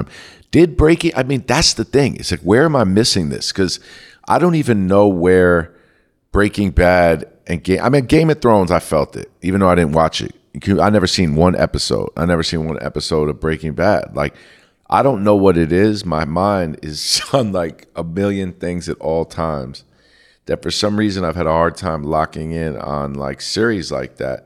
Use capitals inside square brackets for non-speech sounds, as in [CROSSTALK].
Did Breaking, I mean, that's the thing. It's like, where am I missing this? Because I don't even know where Breaking Bad and game. I mean, Game of Thrones, I felt it, even though I didn't watch it. I never seen one episode. I never seen one episode of Breaking Bad. Like, I don't know what it is. My mind is [LAUGHS] on like a million things at all times. That for some reason I've had a hard time locking in on like series like that.